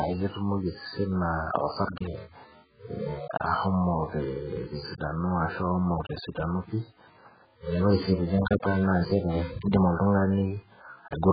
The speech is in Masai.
ekitumoki osesen osarge ahomo tesidano ashu ashomo tesidano pi. Ee ore si aitoki enkae bae naa njere, idim oltung'ani